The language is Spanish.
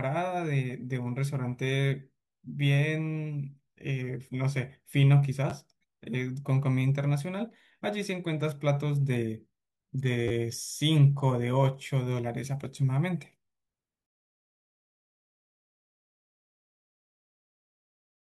preparada de, de un restaurante bien, eh, no sé, fino quizás, eh, con comida internacional, allí sí encuentras platos de, de 5 de 8 dólares aproximadamente.